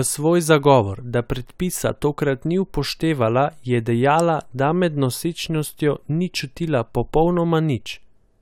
svoj zagovor, da predpisa tokrat ni upoštevala, je dejala, da med nosečnostjo ni čutila popolnoma nič.